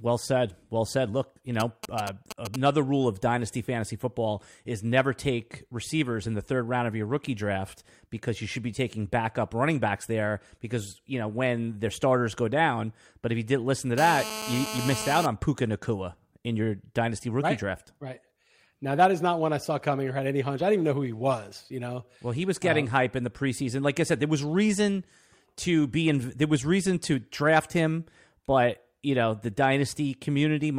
well said. Well said. Look, you know, uh, another rule of dynasty fantasy football is never take receivers in the third round of your rookie draft because you should be taking backup running backs there because, you know, when their starters go down. But if you didn't listen to that, you, you missed out on Puka Nacua in your dynasty rookie right, draft. Right. Now that is not one I saw coming or had any hunch. I didn't even know who he was. You know. Well, he was getting um, hype in the preseason. Like I said, there was reason to be in. There was reason to draft him, but you know the dynasty community